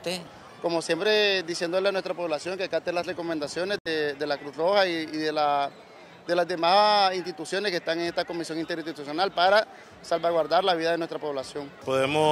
Como siempre, diciéndole a nuestra población que están las recomendaciones de, la Cruz Roja y de la de las demás instituciones que están en esta comisión interinstitucional para salvaguardar la vida de nuestra población. Podemos